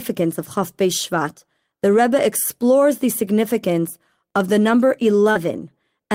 of Chaf Bey Shvat, the Rebbe explores the significance of the number 11